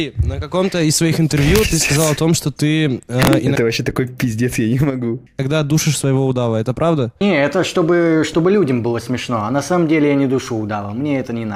на каком-то из своих интервью ты сказал о том, что ты... Э, иногда... Это вообще такой пиздец, я не могу. Когда душишь своего удава, это правда? Не, это чтобы, чтобы людям было смешно, а на самом деле я не душу удава, мне это не